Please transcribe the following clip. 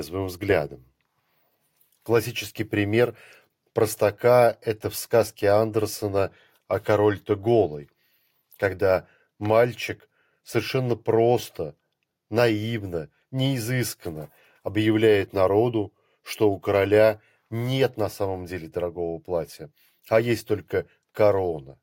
трезвым взглядом. Классический пример простака – это в сказке Андерсона о «А король король-то голый», когда мальчик совершенно просто, наивно, неизысканно объявляет народу, что у короля нет на самом деле дорогого платья, а есть только корона.